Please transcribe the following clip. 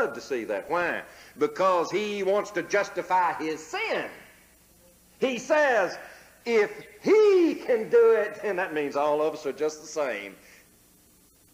love to see that. Why? Because he wants to justify his sin. He says, if he can do it, then that means all of us are just the same.